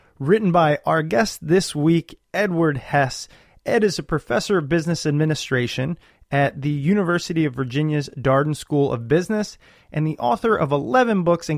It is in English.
written by our guest this week, Edward Hess. Ed is a professor of business administration at the University of Virginia's Darden School of Business and the author of 11 books,